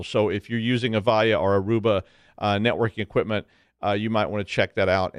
So if you're using Avaya or Aruba uh, networking equipment, uh, you might want to check that out